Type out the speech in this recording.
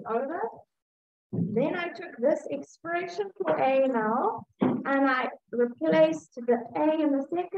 over. Then I took this expression for now, and I replaced the A in the second